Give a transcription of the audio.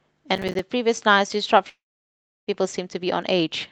and with the previous night's disruption people seemed to be on edge